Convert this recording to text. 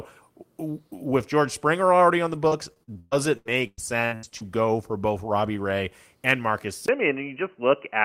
with George Springer already on the books, does it make sense to go for both Robbie Ray and Marcus Semien? And you just look at